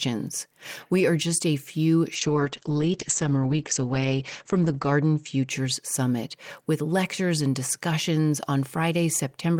traditions. We are just a few short, late summer weeks away from the Garden Futures Summit, with lectures and discussions on Friday, September